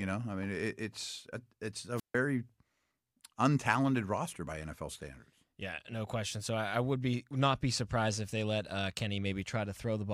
know, I mean, it, it's a, it's a very untalented roster by NFL standards. Yeah, no question. So I, I would be not be surprised if they let uh, Kenny maybe try to throw the